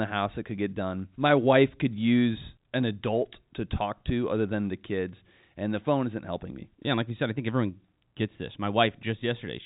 the house that could get done. My wife could use an adult to talk to other than the kids, and the phone isn't helping me. Yeah, and like you said, I think everyone gets this. My wife just yesterday, she